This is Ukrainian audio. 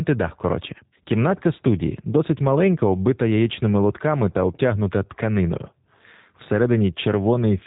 Антидах, коротше. Кімнатка студії досить маленька, оббита яєчними лотками та обтягнута тканиною. Всередині червоний